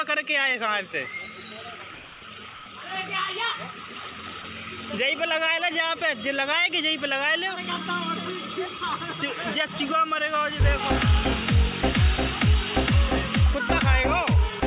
तो करके आए साथ से जही पे लगाए ला जहाँ पे जे लगाए कि पे लगाए ले जब चुगा मरेगा जी देखो कुत्ता खाएगा